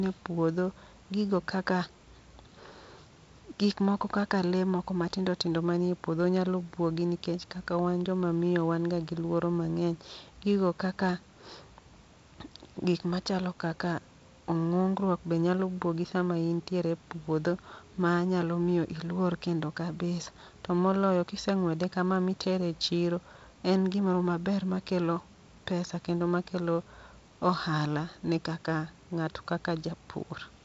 en puodho, gigo kaka, gik moko kaka le moko matindo manie puodho nyalo buogi. Nikech kaka wan joma miyo wan ga gi luoro mang'eny. Gigo kaka, gik machalo kaka ong'ongruok be nyalo buogi sama intiere e puodho. Ma nyalo miyo iluor kendo kabisa, to moloyo kiseng'wede kama mitere e chiro. En gimoro maber makelo pesa kendo makelo ohala ne kaka ng'ato kaka japur.